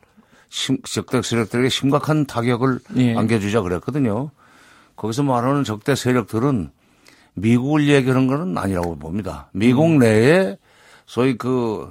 심, 적대 세력들에게 심각한 타격을 예. 안겨주자 그랬거든요. 거기서 말하는 적대 세력들은 미국을 얘기하는 거는 아니라고 봅니다. 미국 음. 내에 소위 그,